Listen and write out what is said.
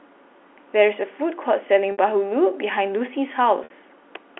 There IS A Food Court Selling Bahulu behind Lucie's House